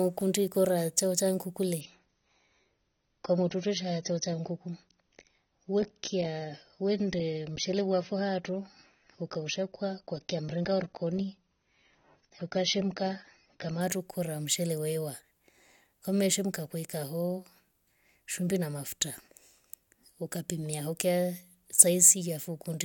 ukundi ikora chaochao ngukule kwa mutru shaya tchaucha nguku. wekiya wende mshele wafwa tuu ukaushaukwa kwa kiamringa rikori ukashemka kamatru kora mshele wewa. umeshemka ukaeka hoho. shumbi na mafuta. ukapimia ukya saizi ya fukundi